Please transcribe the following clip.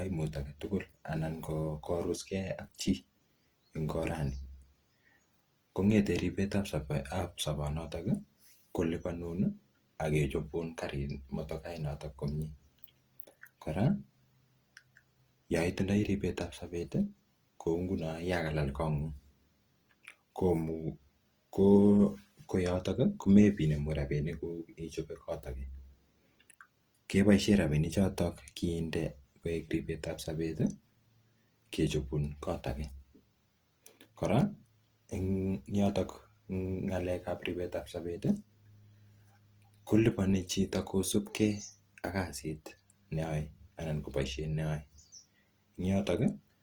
kaimut age tugul anan ko koruskei ak chiii eng oranii, kongete ripet ap sobot-ap sobot notok, kolipanun, akechopun karit, motokaa notok komyee. Kora, yoitindoi ripet ap sabet, kou nguno yakalal kot ng'ung, komu ko-ko yotok, komepinemu rabinik kuuk ichope kot age. Keboisie rabinik chotok kinde koek ripet ap sabet, kechopun kot age. Kora, eng yotok, eng ng'alek ap ripet ap sabet, kolipani chit kosubke ak kasit neyae anan ko boisiet ne ae. Eng yotok,